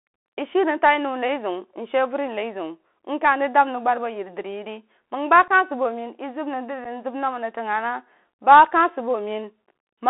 yi shíí nəng tai nou naí zeun mshíí avəri nai zeun mkah rig dab nəng gbri bo yeri dri yi rí məng ba kah sid abo men yi zam nəng drí rig mzam nama rig tin hah nah ba kah sad abo men ma